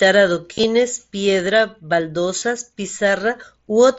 adoquines, piedra, baldosas, pizarra u otras